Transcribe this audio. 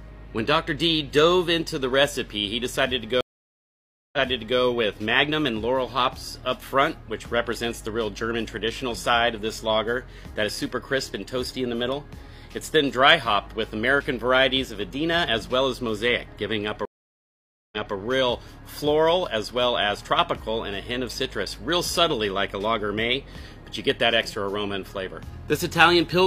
When Dr. D dove into the recipe, he decided to go with Magnum and Laurel hops up front, which represents the real German traditional side of this lager that is super crisp and toasty in the middle. It's then dry hopped with American varieties of Adena as well as Mosaic, giving up a real floral as well as tropical and a hint of citrus, real subtly like a lager may, but you get that extra aroma and flavor. This Italian